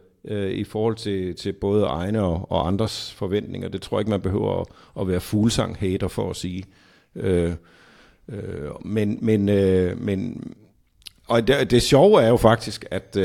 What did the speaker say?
øh, i forhold til, til både egne og, og andres forventninger. Det tror jeg ikke, man behøver at, at være Fuglsang-hater for at sige. Øh, øh, men... men, øh, men og det, det sjove er jo faktisk, at,